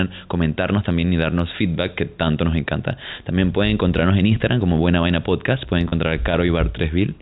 comentarnos también y darnos feedback que tanto nos encanta. También pueden encontrarnos en Instagram como Buena Vaina Podcast, pueden encontrar a Caro Ibar 3000,